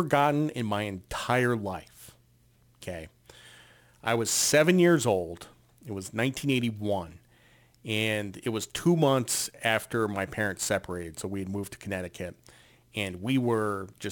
gotten in my entire life. Okay. I was seven years old. It was 1981. And it was two months after my parents separated. So we had moved to Connecticut. And we were